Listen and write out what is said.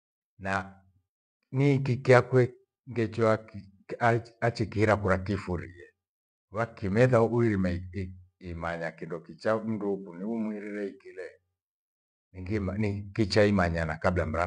na niiki chakwe ngechoaki achi- achi- achikiira kurakifurie. Wakimetha uirime i- i- imanya kindo kichaa mndu pho niumwirire ikilee ngima nikichaa imanya na kabla mraa